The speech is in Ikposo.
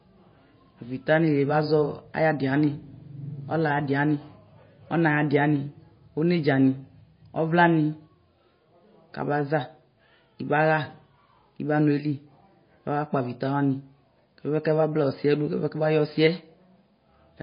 avitɛnili ɛbazɔ ayi adiwani ɔla ayiadiwani ɔna ayi adiwani ɔnedzani ɔvlani kabaza ibaɣa kibanʋ alɛli abakpɔ avita wani bʋapɛ kɛbabla ɔsiɛdʋ ɛbayɔ ɔsiɛ